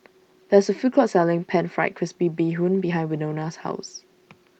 there is a food court selling Pan Fried Crispy Bee Hoon behind Wynona's house